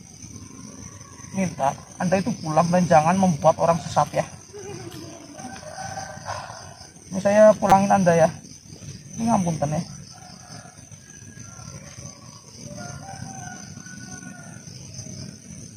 minta anda itu pulang dan jangan membuat orang sesat ya ini saya pulangin anda ya ini ngampun ya